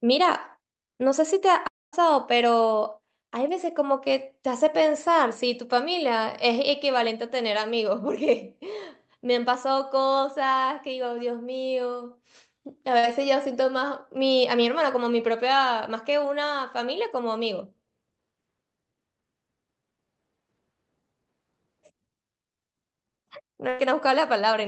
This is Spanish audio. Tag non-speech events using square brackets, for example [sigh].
Mira, no sé si te ha, ha pasado, pero hay veces como que te hace pensar si tu familia es equivalente a tener amigos, [laughs] porque me han pasado cosas que digo, Dios mío. A veces yo siento más mi, a mi hermana como mi propia, más que una familia, como amigo. No hay que no buscar la palabra y